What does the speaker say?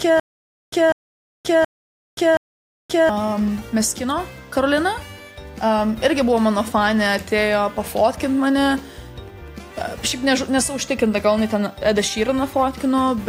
um, Meskino Karolina. Um, irgi buvo mano fane, atėjo pafotkint mane. Šiaip nesu užtikrinta, gal jinai ten Eda Šyraną fotkino,